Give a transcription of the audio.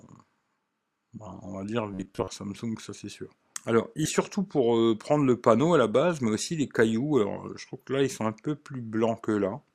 bah, on va dire victoire Samsung, ça c'est sûr. Alors ici surtout pour euh, prendre le panneau à la base, mais aussi les cailloux. Alors euh, je trouve que là ils sont un peu plus blancs que là.